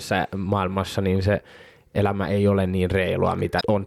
maailmassa, niin se elämä ei ole niin reilua, mitä on